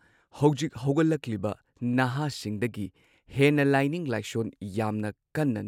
ꯍꯧꯖꯤꯛ ꯍꯧꯒꯠꯂꯛꯂꯤꯕ ꯅꯍꯥꯁꯤꯡꯗꯒꯤ ꯍꯦꯟꯅ ꯂꯥꯏꯅꯤꯡ ꯂꯥꯏꯁꯣꯟ ꯌꯥꯝꯅ ꯀꯟꯅ